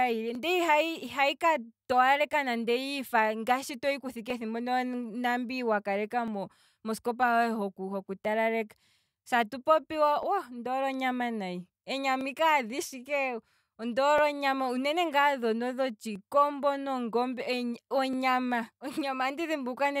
ndee ihayi ihayi ka towala yiifa ngaashi toyi kutha ike ethimbo ndono toyi tona, naambi wa kaleka mo- mosikopahohe hoku talaleka, se atu popi wo, ondoole onyama nayi, eenyama ike adhishe, uunene ngaa dhono dhotshikombo nongombe, onyama ngaashi andi dhimbulukwa